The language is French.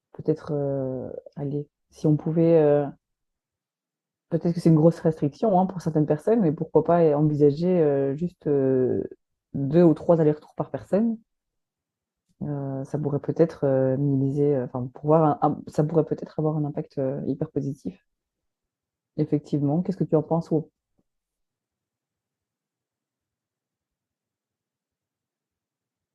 peut-être, euh, allez, si on pouvait, euh, peut-être que c'est une grosse restriction hein, pour certaines personnes, mais pourquoi pas euh, envisager euh, juste euh, deux ou trois allers-retours par personne. Euh, ça pourrait peut-être euh, minimiser, euh, enfin, pouvoir, un- un- ça pourrait peut-être avoir un impact euh, hyper positif. Effectivement. Qu'est-ce que tu en penses? ou-